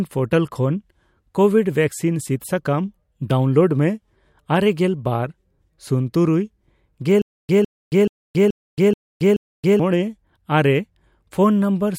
portal ᱠᱷᱚᱱ Covid vaccine ᱥᱤᱫ ᱥᱟᱠᱟᱢ ᱰᱟᱣᱩᱱᱞᱳᱰ ᱢᱮ ᱟᱨᱮᱜᱮᱞ ᱵᱟᱨ ,ᱥᱩᱱ ᱛᱩᱨᱩᱭ ,ᱜᱮᱞ ᱢᱚᱲᱮ ,ᱟᱨᱮ ᱯᱷᱚᱱ ᱱᱚᱢᱵᱚᱨ